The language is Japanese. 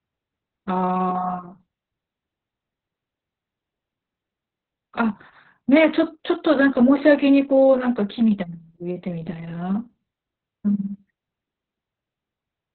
あー、あ、ね、ちょ、ちょっとなんか申し訳にこう、なんか木みたいなの植えてみたいな。うん